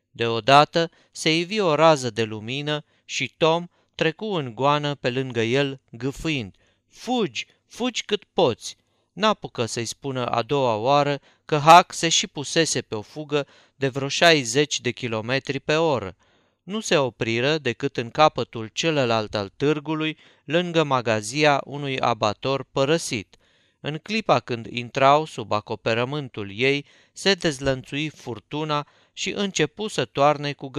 Deodată se ivi o rază de lumină și Tom trecu în goană pe lângă el, gâfâind, Fugi, fugi cât poți!" N-apucă să-i spună a doua oară că Hac se și pusese pe o fugă de vreo 60 de kilometri pe oră. Nu se opriră decât în capătul celălalt al târgului, lângă magazia unui abator părăsit. În clipa când intrau sub acoperământul ei, se dezlănțui furtuna și începu să toarne cu